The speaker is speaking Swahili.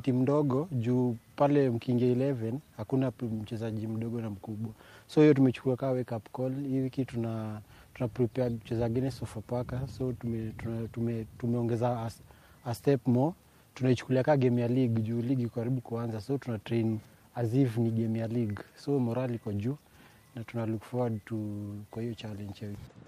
timu ndogo juu pale mkinge 11 hakuna mchezaji mdogo na mkubwa, so hiyo tumechukua kama wake up call. Hii wiki tuna tuna prepare kucheza against Sofapaka, so tume, tume, tume, tumeongeza a, a step more, tunaichukulia kama game ya league juu ligi karibu kuanza, so tuna train as if ni game ya league, so morale iko juu na tuna look forward to kwa hiyo challenge hiyo.